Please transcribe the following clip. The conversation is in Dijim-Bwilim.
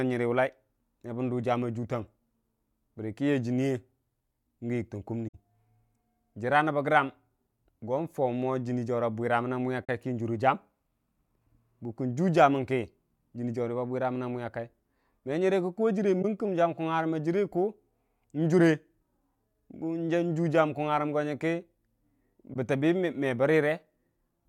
nyara wullai me bən du kai jutang bərəkə gən yitən kumni jirra nəba gram go mən fau mo jənni jaurə a bwiramən a kaikə n'jurə jam bukkə juu jam mən k jənni jaurə ba bwəramən na ka me nyərə kə ku jam kungngarən a jərre ku bəttəbə mbə rəre